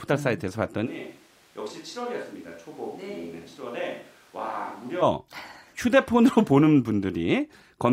포털 음. 사이트에서 봤더니 역시 7월이었습니다. 초복이 네. 있는 7월에 와 무려 휴대폰으로 보는 분들이